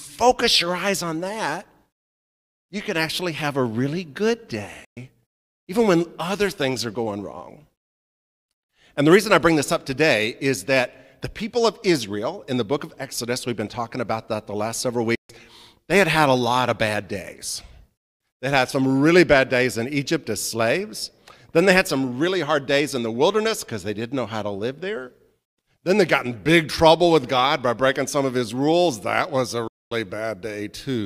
focus your eyes on that, you can actually have a really good day, even when other things are going wrong. And the reason I bring this up today is that the people of Israel in the book of Exodus, we've been talking about that the last several weeks, they had had a lot of bad days. They had some really bad days in Egypt as slaves. Then they had some really hard days in the wilderness because they didn't know how to live there. Then they got in big trouble with God by breaking some of his rules. That was a really bad day,